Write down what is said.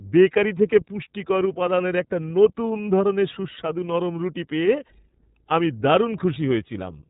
Bakery থেকে পুষ্টিকর উপাদানের একটা নতুন ধরনের সুস্বাদু নরম রুটি পেয়ে আমি দারুণ খুশি হয়েছিলাম।